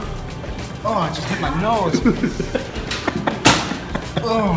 Oh, I just hit my nose. oh.